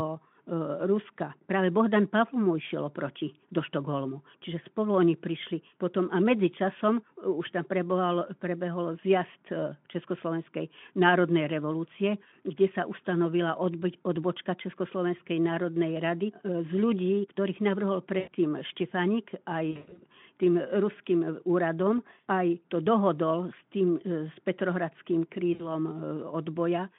do E, Ruska. Práve Bohdan mu išiel oproti do Štokholmu. Čiže spolu oni prišli potom a medzi časom e, už tam prebohol, prebehol zjazd e, Československej národnej revolúcie, kde sa ustanovila odbočka Československej národnej rady z ľudí, ktorých navrhol predtým Štefanik aj tým ruským úradom, aj to dohodol s tým s Petrohradským krídlom odboja.